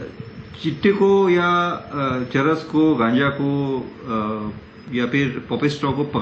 चिट्टे को या चरस को गांजा को या फिर पॉपिस्टॉ को